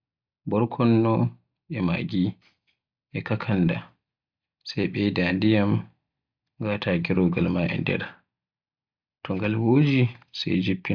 borkonno e Maggi e kakanda sai ɓeyda ndiyam ngata gerogaal maa e nder. To ngal woji sai jiffina